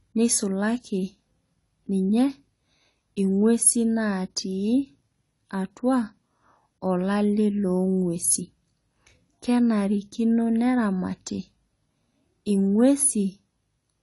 neisulaki ninye nguesi natii atua olale loo nguesi. kenatikino neramati inguesi.